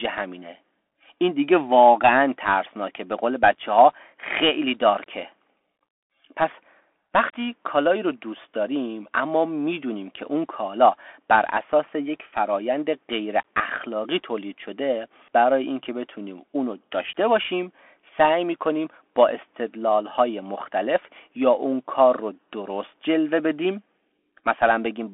همینه این دیگه واقعا ترسناکه به قول بچه ها خیلی دارکه پس وقتی کالایی رو دوست داریم اما میدونیم که اون کالا بر اساس یک فرایند غیر اخلاقی تولید شده برای اینکه بتونیم اونو داشته باشیم سعی میکنیم با استدلال های مختلف یا اون کار رو درست جلوه بدیم مثلا بگیم